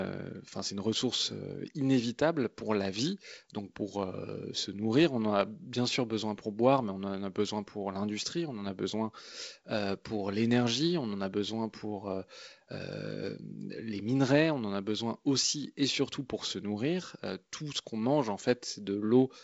euh, enfin c'est une ressource euh, inévitable pour la vie. Donc pour euh, se nourrir, on en a bien sûr besoin pour boire, mais on en a besoin pour l'industrie, on en a besoin pour l'énergie, on en a besoin pour les minerais, on en a besoin aussi et surtout pour se nourrir. tout ce qu'on mange en fait, c'est de l'eau